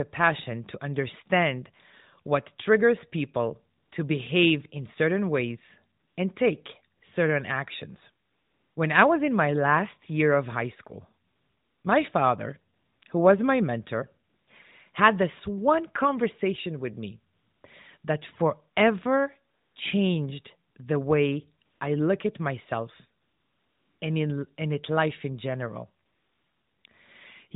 passion to understand what triggers people to behave in certain ways and take certain actions. When I was in my last year of high school, my father, who was my mentor, had this one conversation with me that forever changed the way I look at myself and, in, and at life in general.